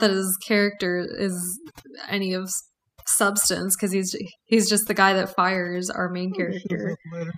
that his character is any of substance because he's he's just the guy that fires our main character.